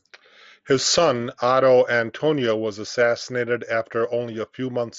His son, Oddo Antonio, was assassinated after only a few months